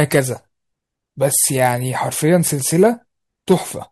وهكذا بس يعني حرفيا سلسلة تحفة